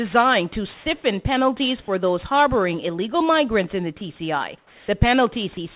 designed to stiffen penalties for those harboring illegal migrants in the TCI. The penalties, he